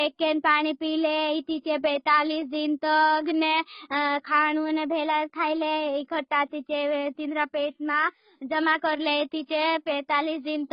लेकेन पानी पीले इती। चे पणतलीस दिन तक ने खानून भेलाज थाईले। इखटा ती चे तीनरा पेट मा जमा करले। इती चे पणतलीस दिन